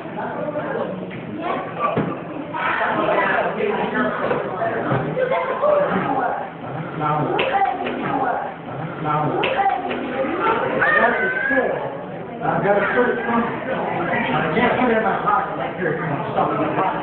knowledge. I got to sit. I've got a put from I can't put it in my pocket like here it comes stuff in my pocket.